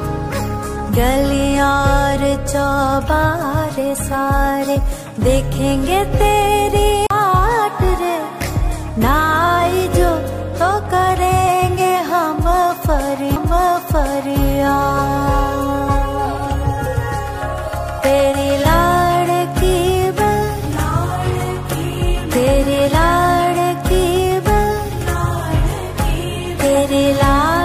गलियां चौबारे सारे देखेंगे तेरे बाट रे नाई जो तो करेंगे हम फरिया तेरी लाड़की बन तेरी लाड़